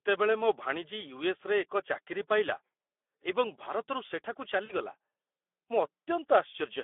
ଯେତେବେଳେ ମୋ ଭାଣିଜୀ ୟୁ.ଏସ୍.ରେ ଏକ ଚାକିରି ପାଇଲା ଏବଂ ଭାରତରୁ ସେଠାକୁ ଚାଲିଗଲା, ମୁଁ ଅତ୍ୟନ୍ତ ଆଶ୍ଚର୍ଯ୍ୟ